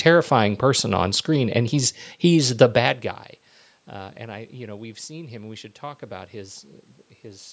terrifying person on screen and he's he's the bad guy uh, and I you know we've seen him we should talk about his his